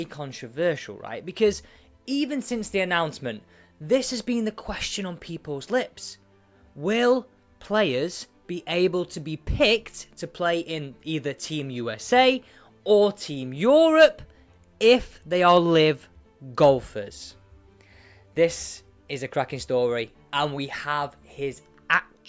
controversial, right? Because even since the announcement, this has been the question on people's lips. Will players be able to be picked to play in either Team USA or Team Europe if they are LIV golfers. This is a cracking story, and we have his actual